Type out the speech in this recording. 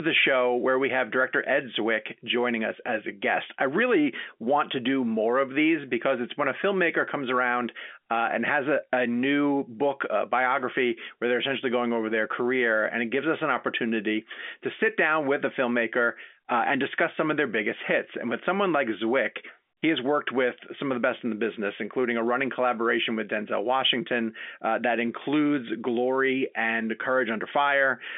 the show where we have director Ed Zwick joining us as a guest. I really want to do more of these because it's when a filmmaker comes around uh, and has a, a new book a biography where they're essentially going over their career, and it gives us an opportunity to sit down with a filmmaker uh, and discuss some of their biggest hits. And with someone like Zwick he has worked with some of the best in the business, including a running collaboration with Denzel Washington uh, that includes Glory and Courage Under Fire.